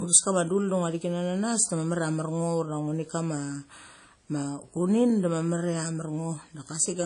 ngu ves kama dul de ngo thik kin nananas de mamar a mar ngo ura ngu nik kama ma kuenen da mamar cha a mar ngo. Daka sik ka